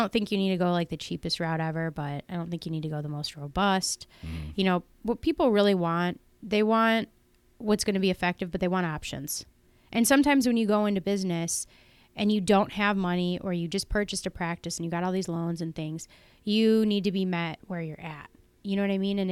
don't think you need to go like the cheapest route ever, but I don't think you need to go the most robust. Mm-hmm. You know, what people really want, they want what's going to be effective, but they want options. And sometimes when you go into business, and you don't have money or you just purchased a practice and you got all these loans and things, you need to be met where you're at. You know what I mean? And